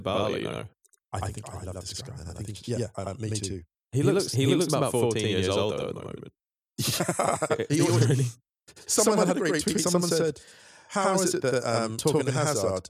You know, I think I love this guy, man. I think yeah, um, me too. He looks he looks about 14 years old though at the moment. Yeah, he always, Someone had a great tweet. Someone said. How is it that um, Thorgan Hazard